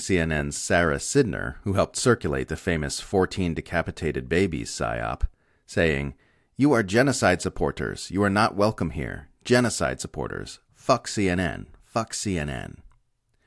CNN's Sarah Sidner, who helped circulate the famous 14 decapitated babies psyop, saying, You are genocide supporters. You are not welcome here. Genocide supporters. Fuck CNN. Fuck CNN